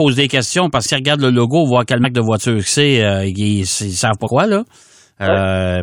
posent des questions parce ils regardent le logo, ils voit quelle marque de voiture c'est, euh, ils, ne savent pas quoi là, parce